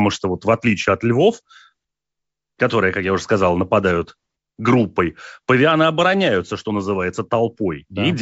что вот в отличие от львов, которые, как я уже сказал, нападают группой. Павианы обороняются, что называется, толпой. Да, и